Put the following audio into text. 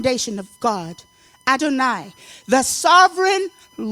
foundation of God, Adonai, the sovereign